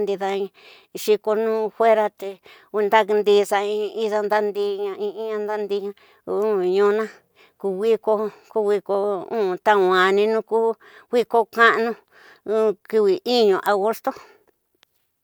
ndida xiko ño juera tenda ñixa in ñxa, ndau dina in ina ñuna ko wiko, wiko tananinu ku wiko ka'anu kiwi iñu agostu.